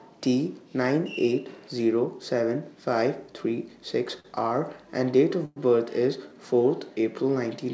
T nine eight Zero seven five three six R and Date of birth IS Fourth April nineteen